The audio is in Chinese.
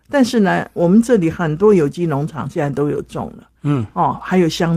但是呢，我们这里很多有机农场现在都有种了。嗯，哦，还有香